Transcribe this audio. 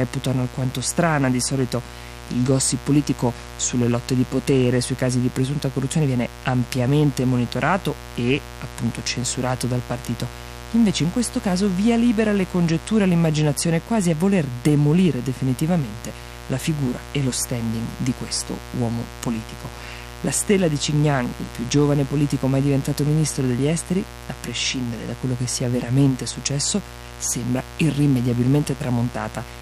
reputano alquanto strana, di solito il gossip politico sulle lotte di potere, sui casi di presunta corruzione viene ampiamente monitorato e appunto censurato dal partito. Invece in questo caso via libera le congetture all'immaginazione, quasi a voler demolire definitivamente la figura e lo standing di questo uomo politico. La stella di Xinjiang, il più giovane politico mai diventato ministro degli esteri, a prescindere da quello che sia veramente successo, sembra irrimediabilmente tramontata